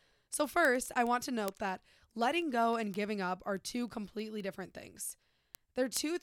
So, first, I want to note that letting go and giving up are two completely different things. There are two